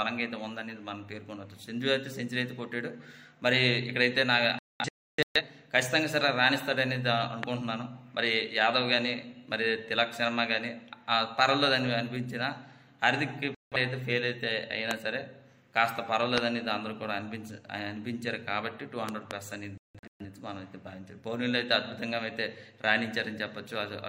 బలంగా అయితే ఉందనేది మనం పేర్కొనవచ్చు సెంచరీ అయితే సెంచరీ అయితే కొట్టాడు మరి ఇక్కడైతే నా అభిషేక్ అయితే ఖచ్చితంగా సరే రాణిస్తాడనేది అనుకుంటున్నాను మరి యాదవ్ కానీ మరి తిలక్ శర్మ కానీ ఆ పర్వాలేదని అనిపించిన హార్దిక్ అయితే ఫెయిల్ అయితే అయినా సరే కాస్త పర్వాలేదని అందరూ కూడా అనిపించ అనిపించారు కాబట్టి టూ హండ్రెడ్ ప్లస్ అనేది దాటిందని మనం అయితే భావించారు పౌర్ణిలో అయితే అద్భుతంగా అయితే రాణించారని చెప్పచ్చు అటు